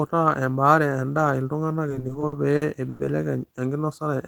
keutaa ebaare edaa iltungana eniko pee eibelekeny enkinosare